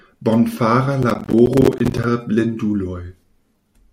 bonfara laboro inter blinduloj.